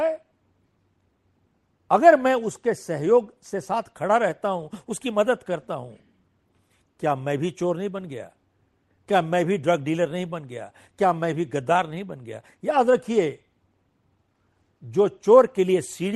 है अगर मैं उसके सहयोग से साथ खड़ा रहता हूं उसकी मदद करता हूं क्या मैं भी चोर नहीं बन गया क्या मैं भी ड्रग डीलर नहीं बन गया क्या मैं भी गद्दार नहीं बन गया याद रखिए जो चोर के लिए सीढ़ी